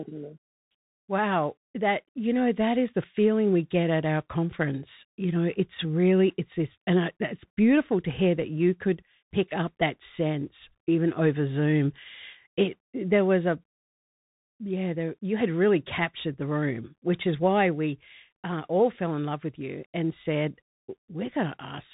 inviting me. Wow, that you know that is the feeling we get at our conference. You know, it's really it's this, and I, beautiful to hear that you could pick up that sense even over Zoom. It there was a yeah, there, you had really captured the room, which is why we uh, all fell in love with you and said we're going to ask